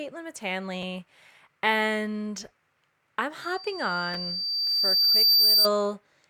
Caitlin Matanley, and I'm hopping on for a quick little